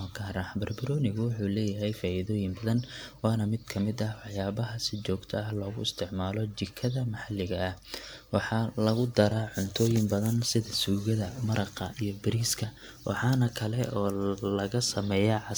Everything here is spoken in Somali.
oo gaar ah. Barbaroonigu wuxuu leeyahay faa’iidooyin badan waana mid ka mid ah waxyaabaha si joogto ah loogu isticmaalo jikada maxalliga ah. Waxaa lagu daraa cuntooyin badan sida suugada, maraqa iyo bariiska waxaana kale oo laga sameeyaa